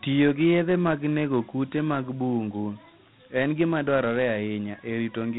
Tiyo gi yedhe mag nego kute mag bungu en gima dwarore ahinya e rito